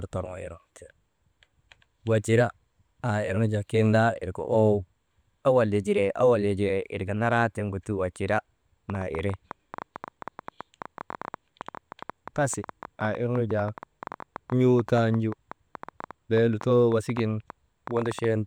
torŋo irnu ti, wajira aa irni jaa kindaa irka ooy owol yajiree, owol yajiree kir kaa naraa tiŋgu ti wajira maa iri, tasi aa irnu jaa n̰uu tanju bee lutoo wasik gin wondochon